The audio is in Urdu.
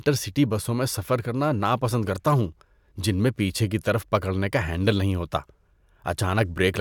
سٹی بسوں میں سفر کرنا ناپسند کرتا ہوں، جن میں پیچھے کی طرف پکڑنے کا ہینڈل نہیں ہوتا۔ اچانک بریک